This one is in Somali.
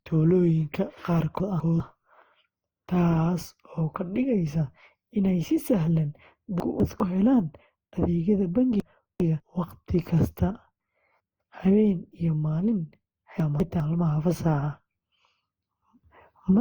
tuulooyinka qaarkood ah, taasoo ka dhigaysa inay si sahlan dadku u helaan adeegyada bangiga wakhti kasta, habeen iyo maalin, xitaa maalmaha fasaxa ah.